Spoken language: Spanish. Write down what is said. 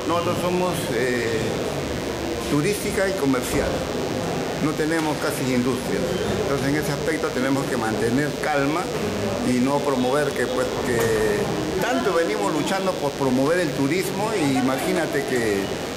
nosotros somos eh, turística y comercial no tenemos casi industrias. Entonces en ese aspecto tenemos que mantener calma y no promover que pues que tanto venimos luchando por promover el turismo y imagínate que